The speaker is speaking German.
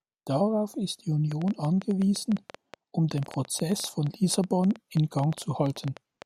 Darauf ist die Union angewiesen, um den Prozess von Lissabon in Gang zu halten.